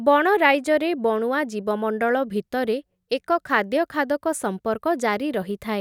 ବଣରାଇଜରେ ବଣୁଆ ଜୀବମଣ୍ଡଳ ଭିତରେ, ଏକ ଖାଦ୍ୟ-ଖାଦକ ସମ୍ପର୍କ ଜାରି ରହିଥାଏ